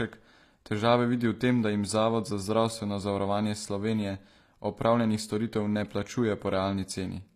težave vidi v tem, da jim Zavod za zdravstveno zavarovanje Slovenije opravljenih storitev ne plačuje po realni ceni.